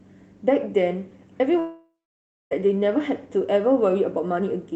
back then everyone that they never had to ever worry about money